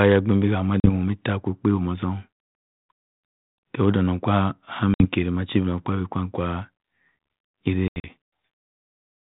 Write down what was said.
mbaak oyibin kam wo edi ilta nwo kwa open-hum otom ke oda onongh kwu kam kerre machi obinokpabo kwam kwu irak.